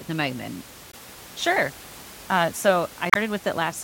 at the moment. Sure. Uh, so I started with Atlassian.